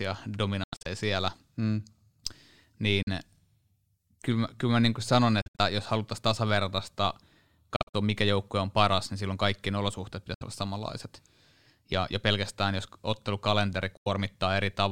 dominansseja siellä. Mm. Niin kyllä, kyllä mä niin kuin sanon, että jos haluttaisiin tasavertaista katsoa, mikä joukkue on paras, niin silloin kaikkien olosuhteet pitäisi olla samanlaiset. Ja, ja pelkästään jos ottelukalenteri kuormittaa eri